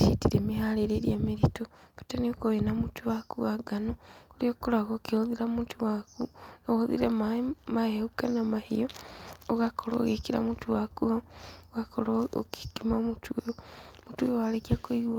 ici itirĩ mĩharĩrĩrie mĩritũ. Bata nĩ ũkorwo wĩ na mũtu waku wa ngano, ũrĩa ũkoragwo ũkĩhũthĩra mũtu waku, no ũhũthĩre maaĩ mahehu kana mahiũ, ũgakorwo ũgĩkĩra mũtu waku ho, ũgakorwo ũgĩkima mũtu ũyũ. Mũtu ũyũ warĩkia kwĩguana,